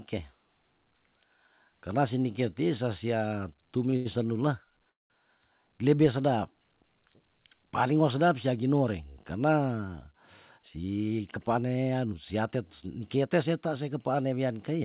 nike kerna si nike tii sa sia tumi sendula lebe sedap paling wo sedap sia ginoreng karna si kepaane anu sia tets nike te seta se kepaan ne wian kei